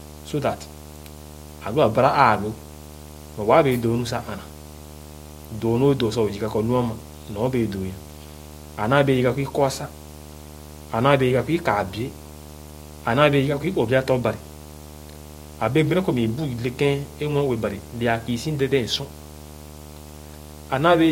so that ãlu ã bãrã ããlõõ. But wãã bẽẽ dõõ mu sa ãnã. Dõõ nu õ dõõ sah õ yiga kɔ nu ãmã nɔɔ õ bẽẽ dõõ-ã. Ãnãã bẽẽ yiga kɔ meh ikɔ asà; ãnãã bẽẽ yiga kɔ i kàà bie; ãnãã bẽẽ yiga kɔi òbeà tɔ-Bari. Ãbẽẽ gbi tẽn kɔ, buù i le kèn é mue-ue Bari le-a ãã kiisi dɛdɛ̃ɛ̃n sor, ãnãã wẽẽ